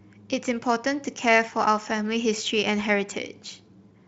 it's important to care for our family history and heritage